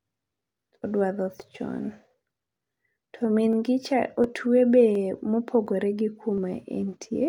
Odwa dhoth chon to min gi cha otwe be mo opogore gi kuma en tie